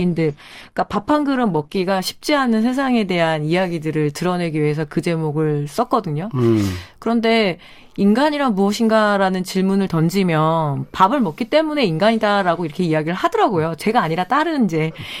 노인들, 그러니까 밥 한 그릇 먹기가 쉽지 않은 세상에 대한 이야기들을 드러내기 위해서 그 제목을 썼거든요. 음. 그런데 인간이란 무엇인가라는 질문을 던지면 밥을 먹기 때문에 인간이다라고 이렇게 이야기를 하더라고요. 제가 아니라 다른 이제